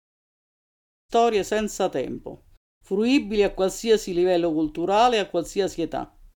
perché si tratta di storie senza tempo, fruibili a qualsiasi livello culturale e a qualsiasi età